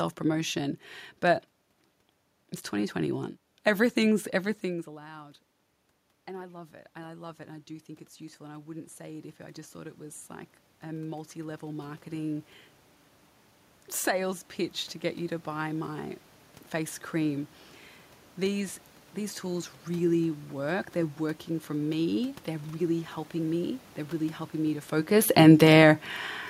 self promotion, but it's 2021. Everything's everything's allowed. And I love it. I love it. And I do think it's useful. And I wouldn't say it if I just thought it was like a multi level marketing sales pitch to get you to buy my face cream. These these tools really work. They're working for me. They're really helping me. They're really helping me to focus and they're